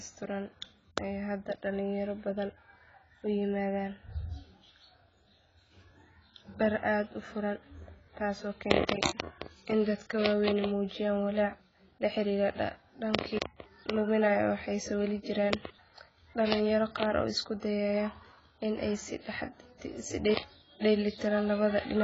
asturan ayaa hadda dhalinyaro badan u yimaadaan dhar aad u furan taasoo keentay in dadka waaweyni muujiyaan walaac la xiriira dhaqankii oo luminaya waxayse weli jiraan dhalinyaro qaar oo isku dayaya in ay is dhex dheellitiraan labada dhinac